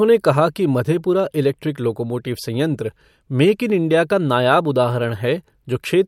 उन्होंने कहा कि माधेपुरा इेलेक्ट्रिक लोकोमोटिव संयंत्र मेक इन इंडिया का नायाब उदाहरण है जो क्षेत्र